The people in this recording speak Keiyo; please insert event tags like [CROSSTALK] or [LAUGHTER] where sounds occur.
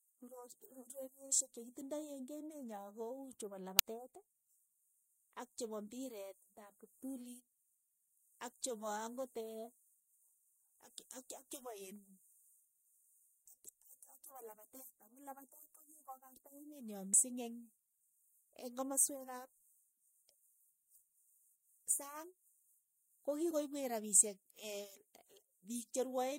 Uro ureryeshek che kitindoi eng' emenyo ko uu chepo lapateet, ak chepo mbireet ap kiptuliit, ak chepo ang'ot [HESITATION] ak- ak ak- chepo iin ak- ak- ak chepo lapateet, amu lapateet ko kikopaarta emenyo mising eng'-eng' ko mosweek ap sang, ko ki ko ipweech rapisheek [HESITATION] piik che rwoe